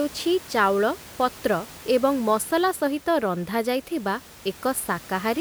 ହେଉଛି ଚାଉଳ, ପତ୍ର ଏବଂ ମସଲା ସହିତ ରନ୍ଧା ଯାଇଥିବା ଏକ ଶାକାହାରୀ